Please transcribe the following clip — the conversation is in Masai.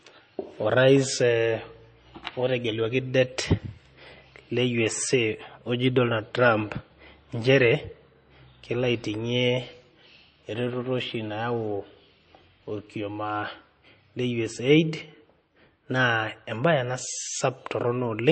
orais, otegeluaki det, le USA oji Donald trump nchere, kelo aiting'ie eretoto oshi nayau orkioma, le usaid naa embae ena sapuk, torono oleng,